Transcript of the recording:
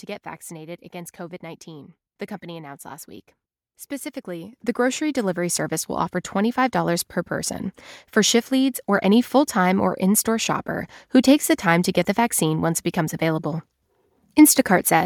to get vaccinated against COVID 19, the company announced last week. Specifically, the grocery delivery service will offer $25 per person for shift leads or any full time or in store shopper who takes the time to get the vaccine once it becomes available. Instacart